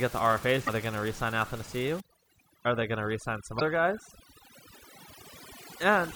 get the RFAs Are they going to re-sign Athanasiu? Are they going to re-sign some other guys? And